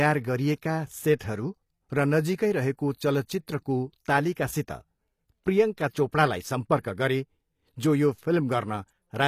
तयार गरिएका सेटहरू र नजिकै रहेको चलचित्रको तालिकासित प्रियङ्का चोपडालाई सम्पर्क गरे जो यो फिल्म गर्न